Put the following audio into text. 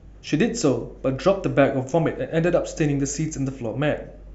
she did so but dropped the bag of vomit and ended up staining the seats and the floor mat